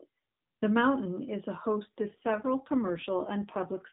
The mountain is a host to several commercial and public